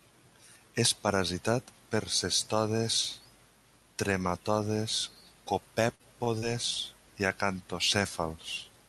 És parasitat per cestodes, trematodes, copèpodes i acantocèfals.